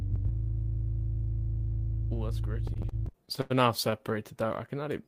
Ooh, that's gritty. So now I've separated that, I can add it